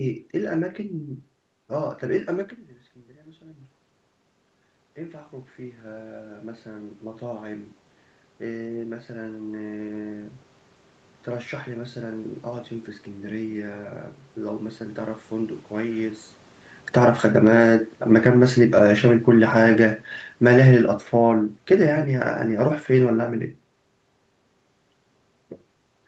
ايه الاماكن اه طب ايه الاماكن اللي في اسكندريه مثلا ينفع اخرج فيها مثلا مطاعم إيه مثلا إيه ترشح لي مثلا اقعد فين في اسكندريه لو مثلا تعرف فندق كويس تعرف خدمات مكان مثلا يبقى شامل كل حاجه ملاهي للاطفال كده يعني يعني اروح فين ولا اعمل ايه